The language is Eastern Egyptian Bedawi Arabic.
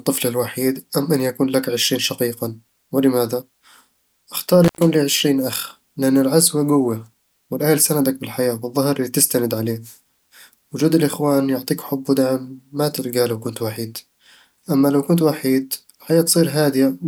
الطفل الوحيد أم أن يكون لك عشرين شقيقًا؟ ولماذا؟ أختار يكون لي عشرين اخ لأن العزوة قوة، والأهل سندك بالحياة والظهر اللي تستند عليه وجود الإخوان يعطيك حُب ودعم ما تلقاه لو كنت وحيد أما لو كنت وحيد، الحياة تصير هادية